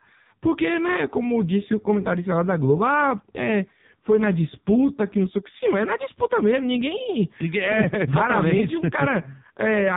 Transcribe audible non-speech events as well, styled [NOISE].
Porque, né, como disse o comentarista lá da Globo, ah, é, foi na disputa que não sei o que. Sim, mas é na disputa mesmo, ninguém. ninguém [LAUGHS] é, raramente um cara é,